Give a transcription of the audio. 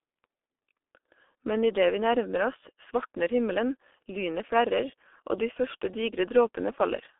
Men idet vi nærmer oss, svartner himmelen, lynet flerrer, og de første digre dråpene faller.